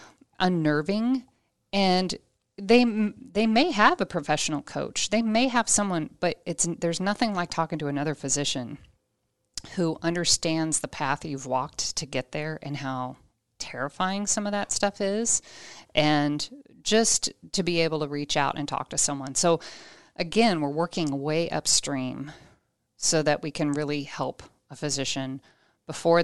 unnerving. And they they may have a professional coach, they may have someone, but it's there's nothing like talking to another physician who understands the path you've walked to get there and how terrifying some of that stuff is and just to be able to reach out and talk to someone. So again, we're working way upstream so that we can really help a physician before